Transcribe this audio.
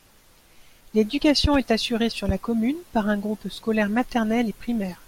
L'éducation est assurée sur la commune par un groupe scolaire maternelle et primaire.